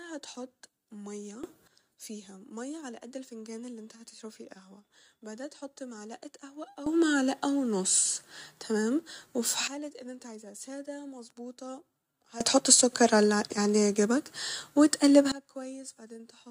هتحط مية فيها مية على قد الفنجان اللي انت هتشرب فيه القهوة بعدها تحط معلقة قهوة او معلقة ونص ، تمام وفي حالة ان انت عايزها سادة او مظبوطة هتحط السكر عل- عاللي يعجبك و تقلبها كويس بعدين تحط